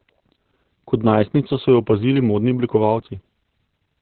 Kot najstnico so jo opazili modni oblikovalci.